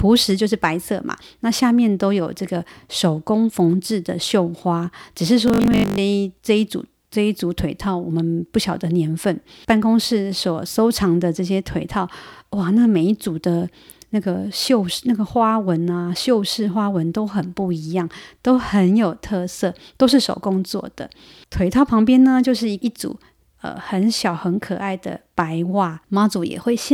朴实，就是白色嘛。那下面都有这个手工缝制的绣花，只是说因为这一这一组这一组腿套我们不晓得年份，办公室所收藏的这些腿套，哇，那每一组的。那个绣那个花纹啊，绣饰花纹都很不一样，都很有特色，都是手工做的。腿套旁边呢，就是一组呃很小很可爱的白袜，妈祖也会先